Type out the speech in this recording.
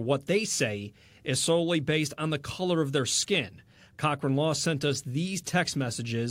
what they say is solely based on the color of their skin. Cochrane Law sent us these text messages